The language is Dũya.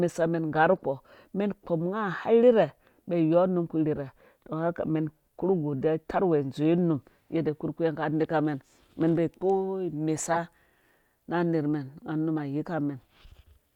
mesa mɛn ngga rhu kpɔ mɛn kpom nga har irhirhɛ bayɔ unum kpu irhirhɛ don haka mɛn korhu godiya tarh uwɛ dzowe num yadda kpurkpii nga ka neka mɛn mɛn ba kpo imesa na nerh mɛn nga num a yika mɛn